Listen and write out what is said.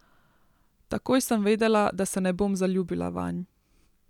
Takoj sem vedela, da se ne bom zaljubila vanj.